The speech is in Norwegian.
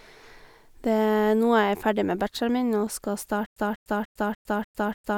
det er Nå er jeg ferdig med bacheloren min og skal starte